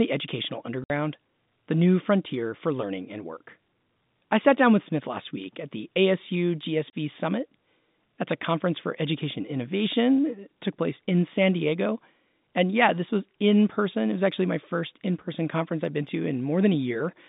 the Educational Underground The New Frontier for Learning and Work. I sat down with Smith last week at the ASU GSV Summit. That's a conference for education innovation. It took place in San Diego. And yeah, this was in person. It was actually my first in person conference I've been to in more than a year.